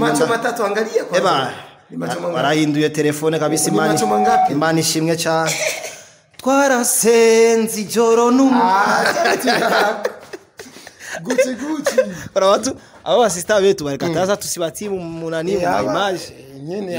macho matatu angalia barahinduye telefone kabisa imana imana ishimwe cyane twarasenze ijoro n'umwaka ah, guci guci abo basisita be tubareka ataza hmm. tusibati munani mu mayimaje nyene